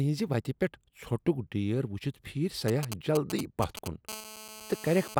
تہنزِ وتِہ پیٚٹھ ژھۄٹُک ڈھیر ؤچھتھ پھیرۍ سیاح جلدی پتھ کُن تہٕ کریکھ